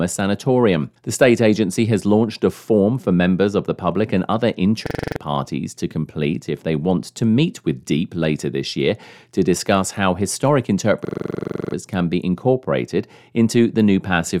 sanatorium. The state agency has launched a form for members of the public and other interested parties to complete if they want to meet with DEEP later this year to discuss how historic interpretation measures can be incorporated into the new passive